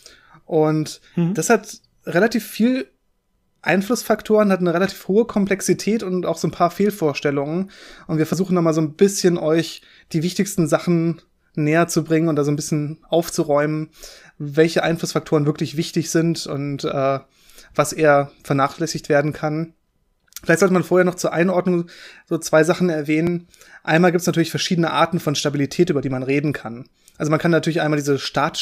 Und mhm. das hat relativ viel Einflussfaktoren, hat eine relativ hohe Komplexität und auch so ein paar Fehlvorstellungen. Und wir versuchen da mal so ein bisschen euch die wichtigsten Sachen näher zu bringen und da so ein bisschen aufzuräumen, welche Einflussfaktoren wirklich wichtig sind und äh, was eher vernachlässigt werden kann. Vielleicht sollte man vorher noch zur Einordnung so zwei Sachen erwähnen. Einmal gibt es natürlich verschiedene Arten von Stabilität, über die man reden kann. Also man kann natürlich einmal diese statische